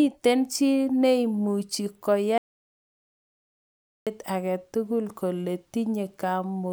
Momiten chi neimuche koyan agatugul kele tinye kamuget